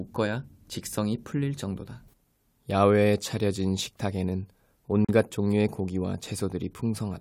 묶어야 직성이 풀릴 정도다. 야외에 차려진 식탁에는 온갖 종류의 고기와 채소들이 풍성하다.